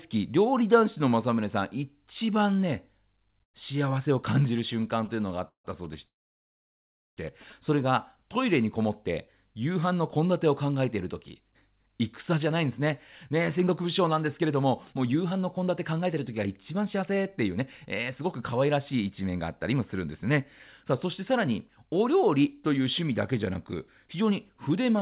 好き料理男子の政宗さん一番ね幸せを感じる瞬間というのがあったそうでしてそれがトイレにこもって夕飯の献立を考えている時戦じゃないんですね。ね戦国武将なんですけれども、もう夕飯の献立考えてる時が一番幸せっていうね、えー、すごく可愛らしい一面があったりもするんですね。さあ、そしてさらに、お料理という趣味だけじゃなく、非常に筆ま